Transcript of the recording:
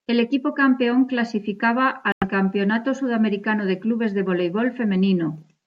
El equipo campeón clasificaba al Campeonato Sudamericano de Clubes de Voleibol Femenino.